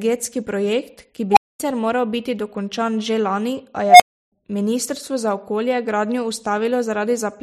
energetski projekt, ki sicer moral biti dokončan že lani, a ministrstvo za okolje gradnjo ustavilo zaradi